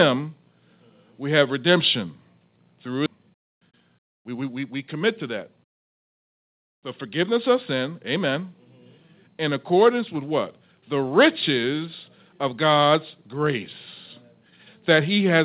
him we have redemption through his We, we, we, we commit to that. The forgiveness of sin, amen, in accordance with what? The riches of God's grace that he has